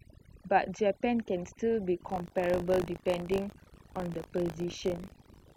but Japan can still be comparable depending on the position